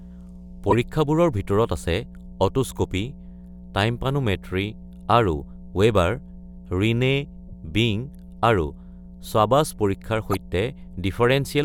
পৰীক্ষাবোৰৰ ভিতৰত আছে otoscopy, tympanometry, আৰু ৱেবাৰ, ৰিনে, বিং আৰু শ্বাবাচ পৰীক্ষাৰ সৈতে ডিফাৰেন্সিয়েল